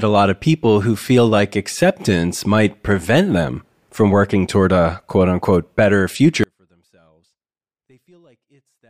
a lot of people who feel like acceptance might prevent them from working toward a quote unquote better future